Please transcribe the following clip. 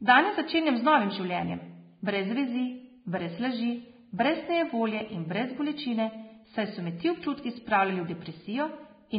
Danes začenjam z novim življenjem, brez vezi, brez laži, brez nejevolje in brez bolečine, saj so me ti občutki spravljali v depresijo